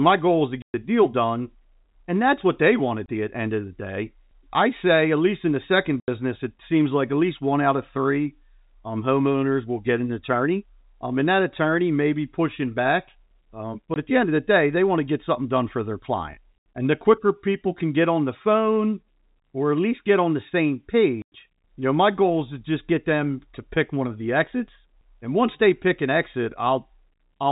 my goal is to get a deal done. And that's what they want at the end of the day. I say, at least in the second business, it seems like at least one out of three um, homeowners will get an attorney. Um, and that attorney may be pushing back. Um, but at the end of the day, they want to get something done for their client. And the quicker people can get on the phone or at least get on the same page, you know, my goal is to just get them to pick one of the exits. And once they pick an exit, I'll I'll